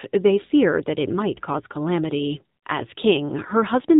they feared that it might cause calamity. As king, her husband